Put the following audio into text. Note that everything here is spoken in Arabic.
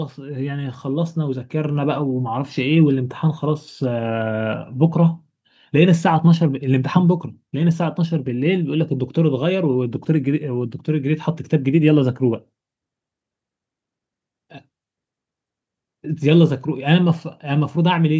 يعني خلصنا وذاكرنا بقى وما اعرفش ايه والامتحان خلاص آه، بكره لقينا الساعه 12 ب... الامتحان بكره لقينا الساعه 12 بالليل بيقول لك الدكتور اتغير والدكتور الجديد والدكتور الجديد حط كتاب جديد يلا ذاكروه يلا ذاكروا انا مف... انا المفروض اعمل ايه